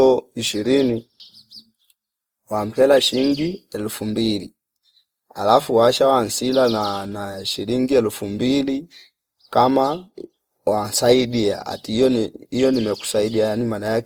ishirini wampela shingi elfu mbili alafu washa wansila naya- naya shilingi elfu mbili kama wasaidia atiyo ni iyo nimekusaidia yani maanake